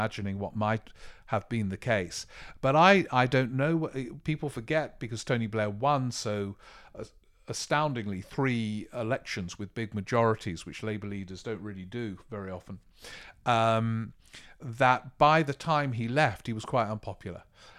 imagining what might have been the case. But I, I don't know. Eh, people forget because Tony Blair won so uh, astoundingly three elections with big majorities, which Labour leaders don't really do very often. Um, that by the time he left, he was quite unpopular.